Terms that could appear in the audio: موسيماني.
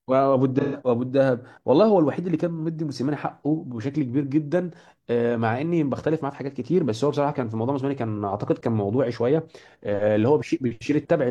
وابو الدهب وابو الدهب والله هو الوحيد اللي كان مدي موسيماني حقه بشكل كبير جدا آه، مع اني بختلف معاه في حاجات كتير بس هو بصراحه كان في موضوع موسيماني كان اعتقد كان موضوعي شويه آه، اللي هو بشي- بيشير التبعي